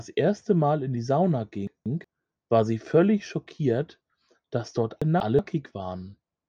erste Mal in die Sauna ging, war sie völlig schockiert, dass dort alle nackig waren.